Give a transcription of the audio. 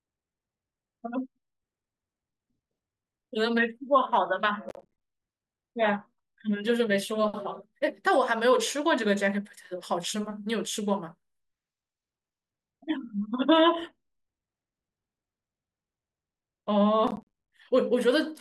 可能没吃过好的吧。对啊，可能就是没吃过好的。哎，但我还没有吃过这个 jacket p o t 好吃吗？你有吃过吗？哦，我我觉得